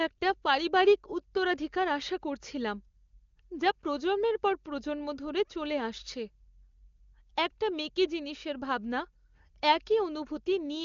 একটা পারিবারিক উত্তরাধিকার আশা করছিলাম, যা প্রজন্মের পর প্রজন্ম ধরে চলে আসছে। একটা মেকি জিনিসের ভাবনা একই অনুভূতি নিয়ে